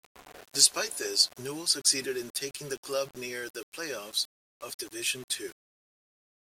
Despite this, Newell succeeded in taking the club near the play-offs of Division Two.